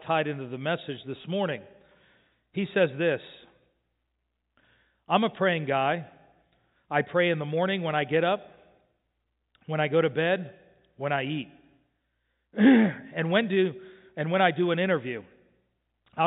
tied into the message this morning. He says this I'm a praying guy. I pray in the morning when I get up, when I go to bed, when I eat. and when do and when I do an interview, I'll